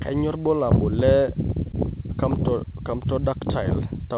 Kainyio irbulabul onaapuku eCamptodactyly